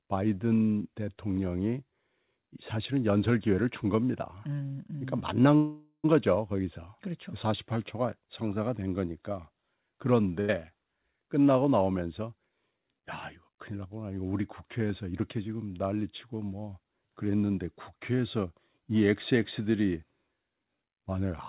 바이든 대통령이 사실은 연설 기회를 준 겁니다. 음, 음. 그러니까 만난 거죠 거기서. 그렇죠. 48초가 성사가 된 거니까. 그런데 끝나고 나오면서 야 이거 큰일 나구나 이거 우리 국회에서 이렇게 지금 난리치고 뭐 그랬는데 국회에서 이 XX들이 만약